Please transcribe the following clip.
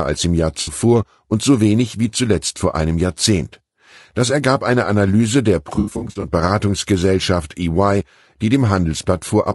als im Jahr zuvor und so wenig wie zuletzt vor einem Jahrzehnt. Das ergab eine Analyse der Prüfungs- und Beratungsgesellschaft EY, die dem Handelsblatt vorab